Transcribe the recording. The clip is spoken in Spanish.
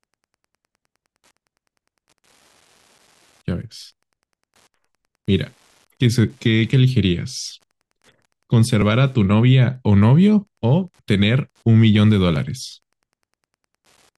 ya ves. Mira, ¿qué, se- qué, qué elegirías? ¿Conservar a tu novia o novio o tener un millón de dólares?